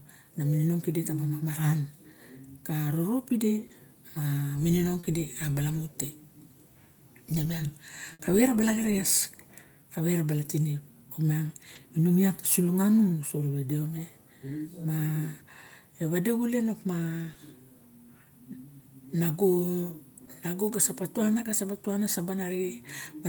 namininong kide taba maran karorop pide xa mininong kide abalamu te nimiang kawe ra xerexes kave na bala tinip miang inung iat nu swunga nung uso rewe deo me ma ewade xulen opa nago jaso patuan saban arixe ma